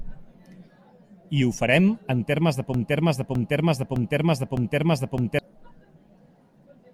I ho farem en termes de